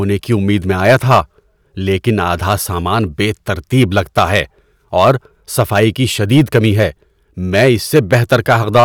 ہونے کی امید میں آیا تھا، لیکن آدھا سامان بے ترتیب لگتا ہے، اور صفائی کی شدید کمی ہے۔ میں اس سے بہتر کا حقدار